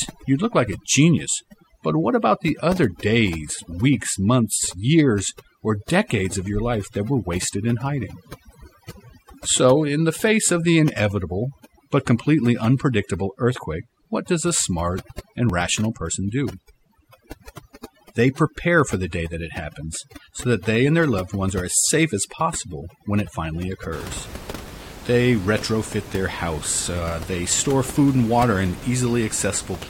you'd look like a genius, but what about the other days, weeks, months, years, or decades of your life that were wasted in hiding? So, in the face of the inevitable, but completely unpredictable earthquake, what does a smart and rational person do? They prepare for the day that it happens so that they and their loved ones are as safe as possible when it finally occurs. They retrofit their house, uh, they store food and water in easily accessible